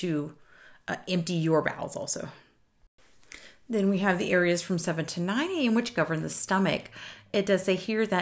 to uh, empty your bowels also. Then we have the areas from 7 to 9 a.m., which govern the stomach. It does say here that